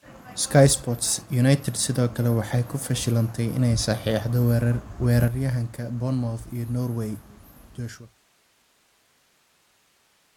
(Sky Sports) United sidoo kale waxay ku fashilantay inay saxiixdo weeraryahanka Bournemouth iyo Norway, Joshua King, 28.